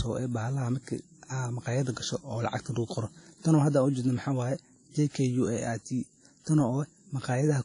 tusinesa wixi aad cunte oo waxey tarjumesa wixi aad cunto taso micnahedu